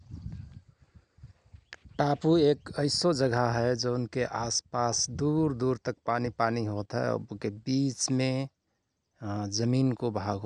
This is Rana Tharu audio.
टापु एक ऐसो जगहा हय जौन के आस पास दूर दूर तक पानी पानी होत हय और बोके बिचमे जमिनको भाग